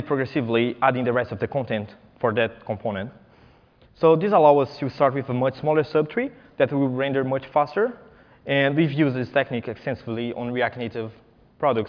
progressively, adding the rest of the content for that component. So this allows us to start with a much smaller subtree that will render much faster. And we've used this technique extensively on React Native products